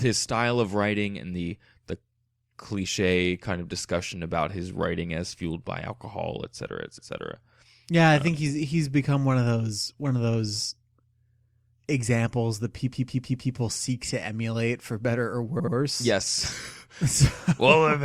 his style of writing and the the cliche kind of discussion about his writing as fueled by alcohol, et cetera, et cetera. Yeah, I um, think he's he's become one of those one of those examples that people seek to emulate for better or worse. Yes. well, if